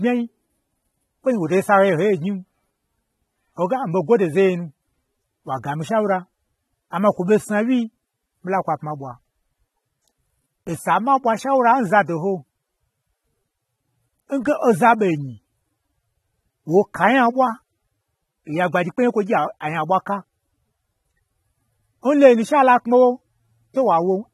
bmyan, kpein wo to saho ye hoi gnyi, hoga mii ɓo gwode n zaye yinuwa gami shaura, amma kwo ɓo sna n wyii, mi la kwa pma ɓwa, osa n ma ɓwa shaura n zado ho, nge oza ɓo nyi, wo kanya ɓwam oya gbagyi kpe onya n kwo gyi anya ɓwaka, n lo nyi she a la kpmawo to wa won,